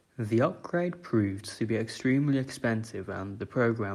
The upgrade proved to be extremely expensive, and the program